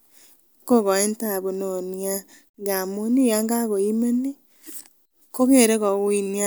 ko koin tabu neoo nia ngamun ih yon kakoimen ih kokere koui nia